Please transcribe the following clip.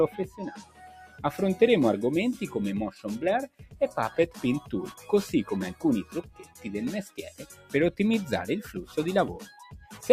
professionali. Affronteremo argomenti come motion blur e puppet pin tool, così come alcuni trucchetti del mestiere per ottimizzare il flusso di lavoro.